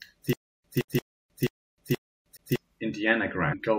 Indiana Grand and